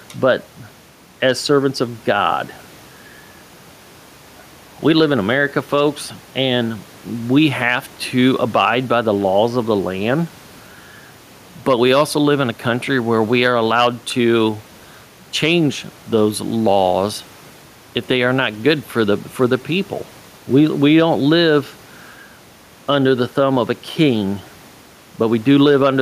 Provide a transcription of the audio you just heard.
but as servants of God. We live in America, folks, and we have to abide by the laws of the land. But we also live in a country where we are allowed to change those laws if they are not good for the for the people. We we don't live under the thumb of a king, but we do live under